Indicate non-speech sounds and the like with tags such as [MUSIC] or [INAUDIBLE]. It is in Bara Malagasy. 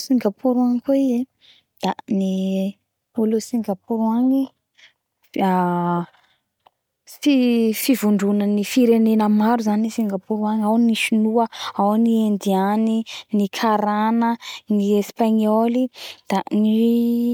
Singapour agny koa i ee da ny olo a Singapour agny i [HESITATION] fi fivondronany firenena maro zany gna Singapour agny ao ny Sinoa ny Indiany ny Karana ny Espagnoly. Da ny